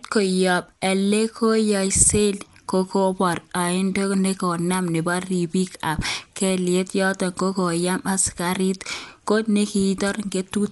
koyob elekoyooksek kokobor oendo nekorom nebo ripik kap kalyet, yoton kokayem Asikarik kot nekingoten ngotutik.